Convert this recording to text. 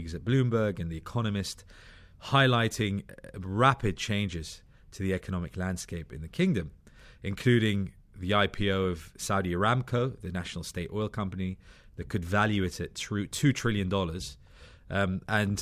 at Bloomberg and The Economist, highlighting uh, rapid changes to the economic landscape in the kingdom, including the IPO of Saudi Aramco, the national state oil company, that could value it at $2 trillion. Um, and